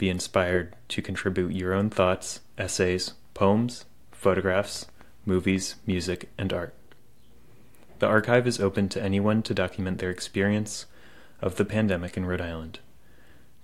be inspired to contribute your own thoughts, essays, poems, photographs, movies, music, and art. The archive is open to anyone to document their experience of the pandemic in Rhode Island.